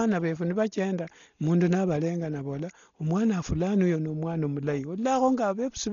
vana vefu nivachenda mundu navarega nivavola omwana wa fulani oyo ni mwana mulai ololakho ngiluavevusi